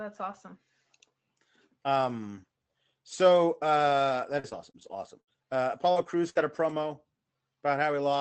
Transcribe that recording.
That's awesome. Um, so uh, that is awesome. It's awesome. Uh, Apollo Crews cut a promo about how he